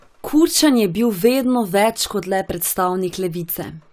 Kučan je bil vedno več kot le predstavnik levice.